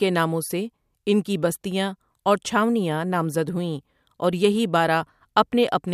کے ناموں سے اِنکی بستیاں اور چھاؤنیاں نامزد ہُوئیں اور یہی بارہ اپنے اپنے